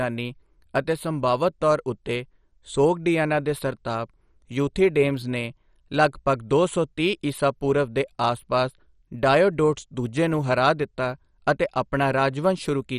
ਯੂਨਾਨੀ ਅਤੇ ਸੰਭਆਵਤ ਤੌਰ ਉੱਤੇ ਸੋਗਡੀਆਨਾ ਦੇ ਸਰਤਾਪ, ਯੂਥੀਡੇਮਸ ਨੇ ਲਗਭਗ ਦੋ ਸੌ ਤੀਹ ਈਸਾ ਪੂਰਵ ਦੇ ਆਸਪਾਸ ਡਾਇਓਡੋਟਸ ਦੂਜੇ ਨੂੰ ਹਰਾ ਦਿੱਤਾ ਅਤੇ ਆਪਣਾ ਰਾਜਵੰਸ਼ ਸ਼ੁਰੂ